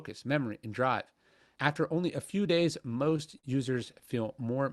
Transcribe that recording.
focus, memory, and drive. After only a few days, most users feel more